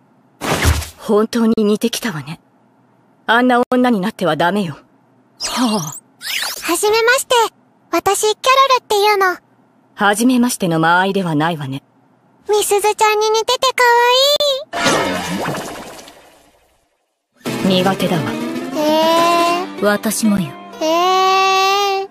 本当に似てきたわねあんな女になってはダメよはあ初めまして私キャロルっていうの初めましての間合いではないわねみすずちゃんに似てて可愛い苦手だわへえ私もよへえ